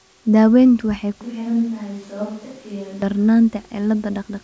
Daaweyntu waxay ku xiran tahay sababta iyo darnaanta cilladda dhaqdhaqaaqa.